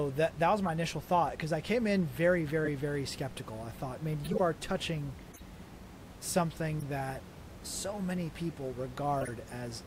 that that was my initial thought because I came in very, very, very skeptical. I thought, man, are touching something that so many people regard as